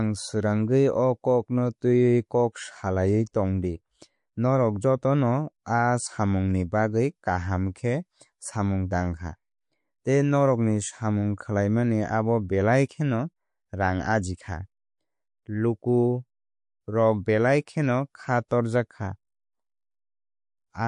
srangwi o kokno twiwi kok salaiwi tongdi. Norok jotono a samungni bagwi kaham khe samung tangkha tei norokni samung khlaimani abo belai kheno rang ajikha. Lukurok belai kheno khá torjak kha.